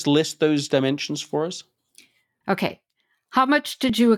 list those dimensions for us? Okay. How much did you